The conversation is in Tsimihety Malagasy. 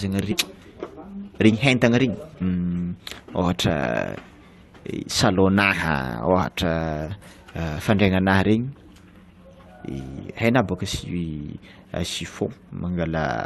regny hentagna regny ôhatra salonnaha ohatra, fandrignanaha regny hainao bôka si- chiffon mangala